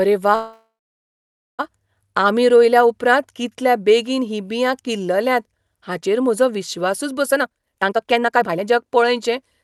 आरे वा, आमी रोयल्या उपरांत कितल्या बेगीन हीं बियां किल्लल्यांत हाचेर म्हजो विस्वासूच बसना. तांका केन्ना काय भायलें जग पळयनशें